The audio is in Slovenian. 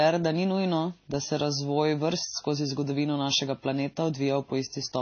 da ni nujno, da se je razvoj vrst skozi zgodovino našega planeta odvijal po isti